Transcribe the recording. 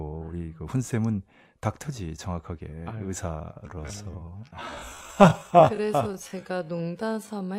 우리 그 훈쌤은 닥터지 정확하게 아유, 의사로서. 아유. 그래서 제가 농담 삼아